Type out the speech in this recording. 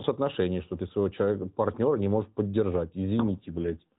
вас отношения, что ты своего человека, партнера не можешь поддержать. Извините, блядь.